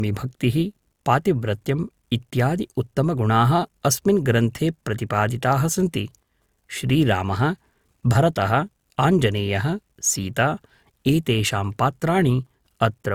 स्वामिभक्तिः पातिव्रत्यम् इत्यादि उत्तमगुणाः अस्मिन् ग्रन्थे प्रतिपादिताः सन्ति श्रीरामः भरतः आञ्जनेयः सीता एतेषां पात्राणि अत्र